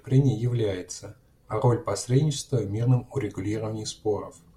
прений является «Роль посредничества в мирном урегулировании споров».